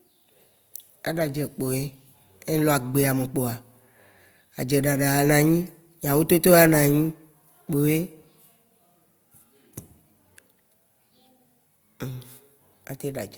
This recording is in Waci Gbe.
A ɖazé kpoé. Enɔ agbéamé kpoa, adzéɖaɖa a nanyi, nyawototo a nanyi kpoé. A teŋ ɖadzé.